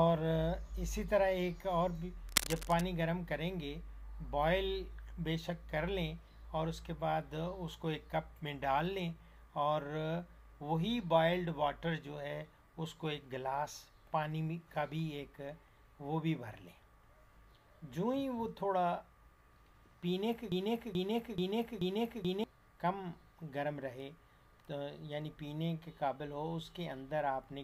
और इसी तरह एक और भी जब पानी गर्म करेंगे बॉयल बेशक कर लें और उसके बाद उसको एक कप में डाल लें और वही बॉयल्ड वाटर जो है उसको एक गिलास पानी का भी एक वो भी भर लें जो ही वो थोड़ा पीने के कम गर्म रहे तो यानी पीने के काबिल हो उसके अंदर आपने